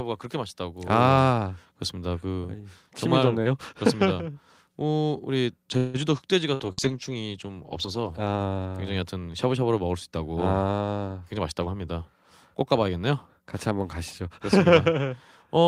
그렇게 맛있다고. 아 그렇습니다. 그 정말 좋네요 그렇습니다. 어, 우리 제주도 흑돼지가 또 기생충이 좀 없어서 아. 굉장히 하여튼 샤브샤브를 먹을 수 있다고 아. 굉장히 맛있다고 합니다. 꼭 가봐야겠네요. 같이 한번 가시죠. 어또